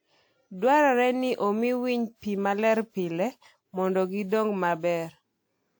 Dwarore ni omi winy pi maler pile mondo gidong maber.